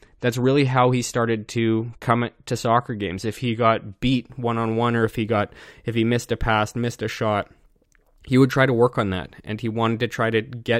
that's really how he started to come to soccer games. If he got beat one on one or if he got if he missed a pass, missed a shot, he would try to work on that and he wanted to try to get